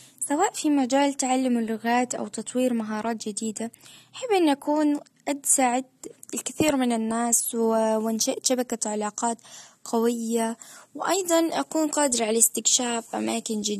سواء في مجال تعلم اللغات او تطوير مهارات جديدة احب ان اكون اد ساعدت الكثير من الناس وانشأت شبكة علاقات قوية وايضا اكون قادر على الاستكشاف اماكن